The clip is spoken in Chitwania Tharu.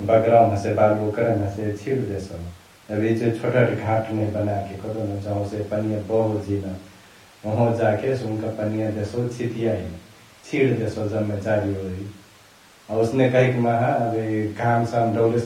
बगरावा हसई बालु ओकरहिमा हसे छिट देसउ । एबे इचिहिच छोटहट घाट नहिया बनाके कहदेउन जँहवासे पनिया बहो झिन ओहवा जाके हसे हुन्का पनिया देसउ छितियाइ, छिट देसौ जम्मे चारिओरी । अ ओसने कहिक माहा एबे घाम साम डौलेसे